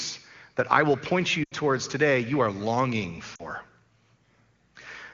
that I will point you towards today you are longing for.